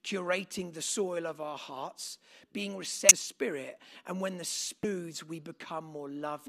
curating the soil of our hearts, being receptive the Spirit. And when the Spirit moves, we become more loving and